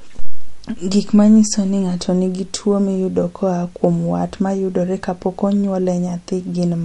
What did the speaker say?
Gik manyiso ni ng'ato nigi tuo miyudo koa kuom wat mayudore kapok onywole nyathi gin